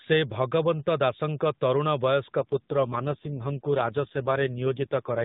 ସେ ଭଗବନ୍ତ ଦାସଙ୍କ ତରୁଣବୟସ୍କ ପୁତ୍ର ମାନସିଂହଙ୍କୁ ରାଜସେବାରେ ନିୟୋଜିତ